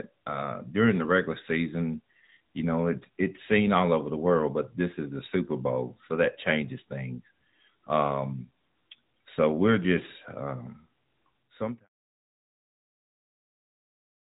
uh, during the regular season, you know it's it's seen all over the world, but this is the Super Bowl, so that changes things. Um, so we're just um, sometimes we're just at a loss for words, you know,